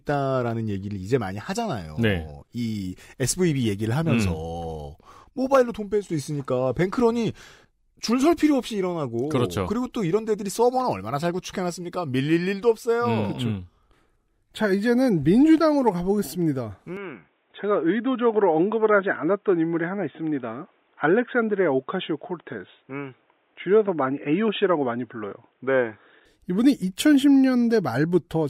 있다라는 얘기를 이제 많이 하잖아요. 네. 이 SVB 얘기를 하면서 음. 모바일로 돈 뺄 수 있으니까 뱅크런이 줄 설 필요 없이 일어나고 그렇죠. 그리고 또 이런 데들이 서버는 얼마나 잘 구축해놨습니까? 밀릴 일도 없어요. 음, 그렇죠. 음. 자 이제는 민주당으로 가보겠습니다. 음. 제가 의도적으로 언급을 하지 않았던 인물이 하나 있습니다. 알렉산드레 오카시오 콜테스. 음. 줄여서 많이 AOC라고 많이 불러요. 네. 이분이 2010년대 말부터